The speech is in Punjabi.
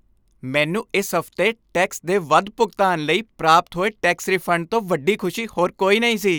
ਮੈਨੂੰ ਇਸ ਹਫ਼ਤੇ ਟੈਕਸ ਦੇ ਵੱਧ ਭੁਗਤਾਨ ਲਈ ਪ੍ਰਾਪਤ ਹੋਏ ਟੈਕਸ ਰਿਫੰਡ ਤੋਂ ਵੱਡੀ ਖੁਸ਼ੀ ਹੋਰ ਕੋਈ ਨਹੀਂ ਸੀ।